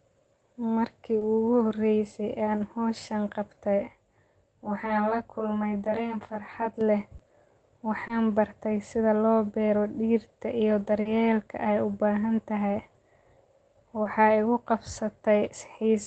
Marki igu horeyse ee an howshan qabtay, waxan lakulmay daren farxad leh, waxan barte sitha lo bero dirtaa iyo daryelka ee u bahantahay, waxaa igu qabsatee xisaha